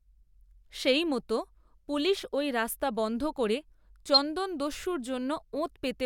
সেইমতো, পুলিশ, ওই রাস্তা বন‌্ধ করে, চন্দনদস্যুর জন্য, ওঁত, পেতে